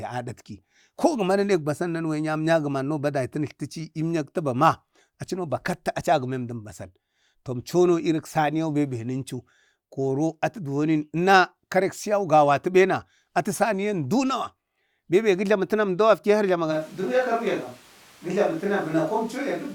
aɗatki. ətəno basasou nanu wan yaye dɔ əmnyagəmanna badeu ma, iəmnyeta təba, bakatta achi a gəme əmdən basan. Ʒmchono irik saniyan be nunchan, koro atu duwonni təna karek siyau gavatu ɓena atu saniyan dunowa. Beube gəjlamətəna amdau gafke har jlamaga, də tuya ka ruyagam, əmcho ya